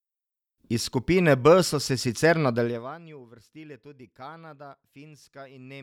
Iz skupine B so se sicer v nadaljevanje uvrstile tudi Kanada, Finska in